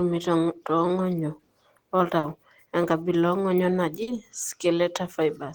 tongonyo oltau enkabila ongonyo naji skeleta fibars.